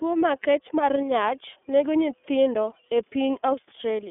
tuwo makech mar nyach nego nyithindo e piny Australia